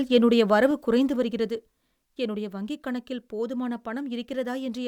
என்னுடைய வரவு குறைந்து வருகிறது. என்னுடைய வங்கிக் கணக்கில் போதுமான பணம் இருக்கிறதா என்று